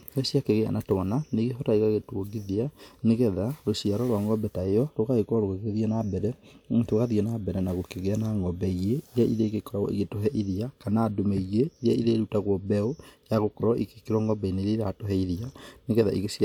rĩrĩa ciakĩgĩa na twana nĩ ihotaga gũgĩtuongithia nĩgetha rũciaro rwa ng'ombe ta ĩyo rũgakorwo rũgĩthiĩ na mbere na tũgathiĩ na mbere na gũkĩgĩa na ng'ombe ingĩ irĩa ingĩ korwo igĩtũhe ĩriya kana ndume ingĩ irĩa irĩrutagwo mbegũ ya gũkorwo igĩkĩrwo ng'ombe-inĩ ingĩ iria iratũhe ĩriya nĩgetha igĩciare